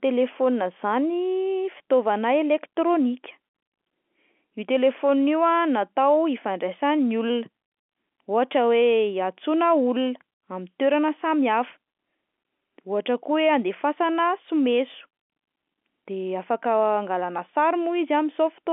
Telefaonina zany fitaovana elektrônika, io telefaonina io a natao ifandraisan'ny olona, ohatra hoe iantsoana olona amin'ny toerana samy hafa, ohatra koa hoe andefasana someso, de afaka a- angalana sary moa izy amin'izao fotoana